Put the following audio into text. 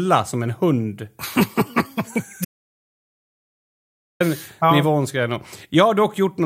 som en hund. Den ja. nivån skulle jag nog. Jag har dock gjort